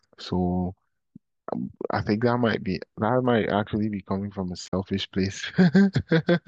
So I think that might be that might actually be coming from a selfish place.